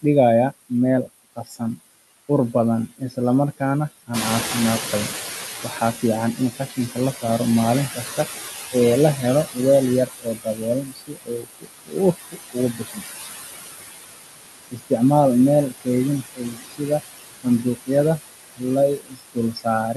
dhigayaa meel qasan, ur badan, isla markaana aan caafimaad qabin. Waxaa fiican in qashinka la saaro maalin kasta ee la helo weel yar oo daboolan si aan urku uga bixin. Isticmaalka meel kaydin fudud sida sanduuqyada la is dul saari